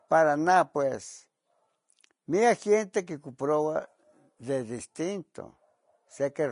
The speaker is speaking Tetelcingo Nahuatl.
para neh pues, miac gente quicoparoua tlen distinto, seque